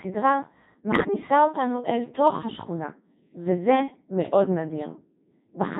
והסדרה מכניסה אותנו אל תוך השכונה, וזה מאוד נדיר. בחיים